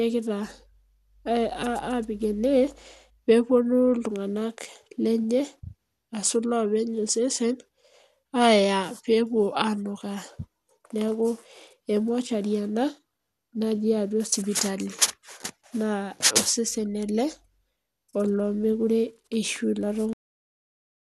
kepikita ene pee eponu iltunganak lenye ashu loopeny osesen, aya pee epuo anuuka .Neeku emochari ena natii atua sipitali ,naa osesen ele olemookure eishu ilo tungani.